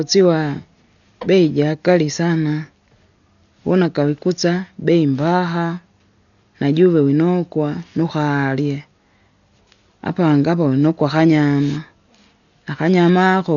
kitsiwa, bei jakali sana, une akawikutsa bei mbaha, najuve winokwa nukalye, apa ngavo nukwa hanyama, nakanyama hako